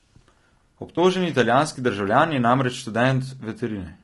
Obtoženi italijanski državljan je namreč študent veterine.